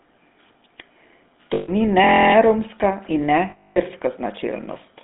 To ni ne romska ne irska značilnost.